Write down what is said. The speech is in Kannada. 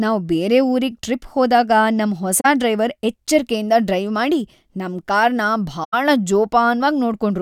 ನಾವ್‌ ಬೇರೆ ಊರಿಗ್‌ ಟ್ರಿಪ್‌ ಹೋದಾಗ ನಮ್‌ ಹೊಸ ಡ್ರೈವರ್‌ ಎಚ್ಚರ್ಕೆಯಿಂದ ಡ್ರೈವ್ ಮಾಡಿ ನಮ್ ಕಾರ್‌ನ ಭಾಳ ಜೋಪಾನ್ವಾಗ್‌ ನೋಡ್ಕೊಂಡ್ರು.